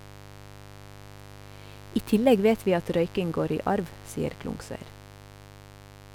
- I tillegg vet vi at røyking går i arv , sier Klungsøyr.